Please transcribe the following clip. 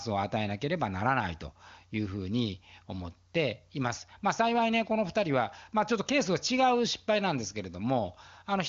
スを与えなければならないというふうに思っています。まあ、幸いねこの2人は、まあ、ちょっとケースが違う失敗なんですけれどもあの1